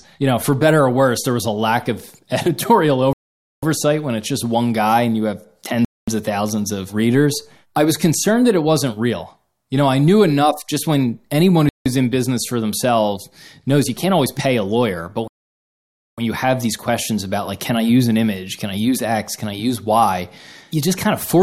you know, for better or worse, there was a lack of editorial oversight when it's just one guy and you have tens of thousands of readers. I was concerned that it wasn't real. You know, I knew enough just when anyone who's in business for themselves knows you can't always pay a lawyer, but when you have these questions about like can I use an image? Can I use X? Can I use Y? You just kind of force